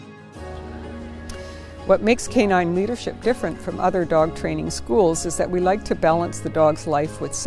What makes K9 Leadership different from other dog training schools is that we like to balance the dog's life with